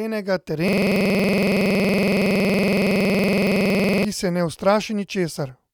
klenega terenca ki se ne ustraši ničesar.